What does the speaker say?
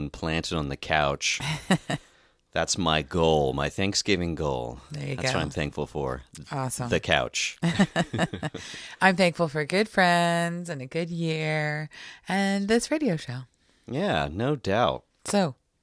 planted on the couch That's my goal, my Thanksgiving goal. There you That's go. what I'm thankful for. Awesome. The couch. I'm thankful for good friends and a good year and this radio show. Yeah, no doubt. So,